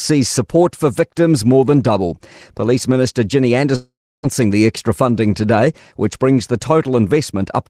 sees support for victims more than double. Police Minister Ginny Andersen's announcing the extra funding today, which brings the total investment up